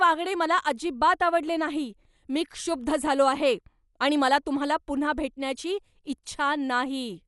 वागणे मला अजिबात आवडले नाही. मी क्षुब्ध झालो आहे आणि मला तुम्हाला पुन्हा भेटण्याची इच्छा नाही!